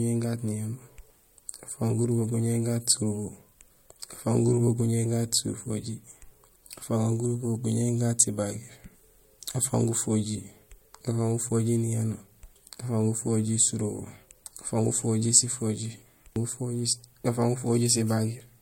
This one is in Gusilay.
guñéén gaat niaynuur, gafang gurubo guñéén gaat surubo, gafang gurubo guñéén gaat sifojiir, gafang gurubo guñéén gaat sibagiir, gafang gufojiir, gafang gufojiir niyanuur, gafang gufojiir surubo, gafang gufojiir sifojiir, gafang gufojiir sibagiir,